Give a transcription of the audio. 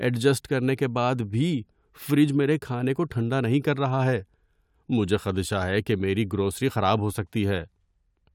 Adjust کرنے کے بعد بھی فریج میرے کھانے کو ٹھنڈا نہیں رکھ رہا ہے۔ مجھے خدشہ ہے کہ میری گروسری خراب ہو سکتی ہے۔